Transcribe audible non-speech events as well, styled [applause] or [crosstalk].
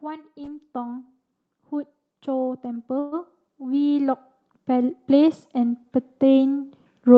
Kwan Im Thong Hood Cho Temple Wheelock [unintelligible] Place and Petain Road